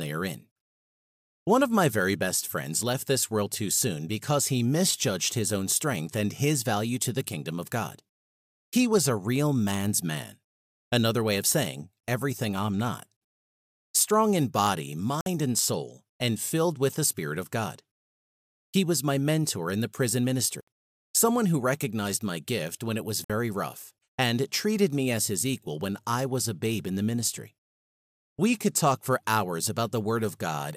they are in. One of my very best friends left this world too soon because he misjudged his own strength and his value to the kingdom of God. He was a real man's man. Another way of saying, everything I'm not. Strong in body, mind, and soul, and filled with the Spirit of God. He was my mentor in the prison ministry someone who recognized my gift when it was very rough and treated me as his equal when I was a babe in the ministry. We could talk for hours about the Word of God